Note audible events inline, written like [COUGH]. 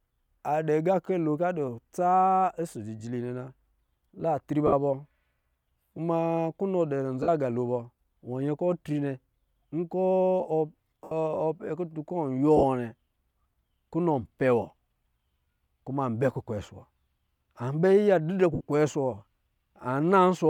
a dɔ̄ agā kɛ lo kɔ̄ a dɔ̄ tsa ɔsɔ̄ jijili nnɛ na, la tri bɔ kuma kunɔ dɔ̄ nza aga lo bɔ wɔ nyɛ kɔ̄ ɔ tri nnɛ, nkɔ̄ pɛ kuta ɔɔ pɛ kutu kɛ wɔ yiwɔ nnɛ kunɔ an pɛ wɔ kuma an bɛ kukwe ɔsɔ̄ wɔ. An bɛ [UNINTELLIGIBLE] drɛ kukwee ɔsɛ wɔ an naa nsɔ̄